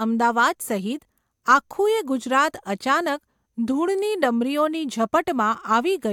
અમદાવાદ સહિત, આખુય ગુજરાત અચાનક ધુળની ડમરીઓની ઝપટમાં આવી